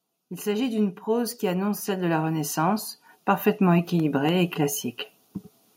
Il s'agit d'une prose qui annonce celle de la Renaissance, parfaitement équilibrée et classique.